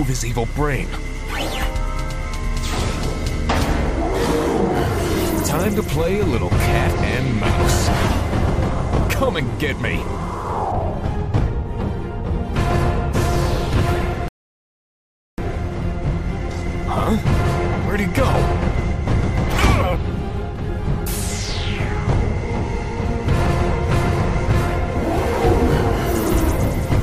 his evil brain. Time to play a little cat and mouse. Come and get me! Huh? Where'd he go?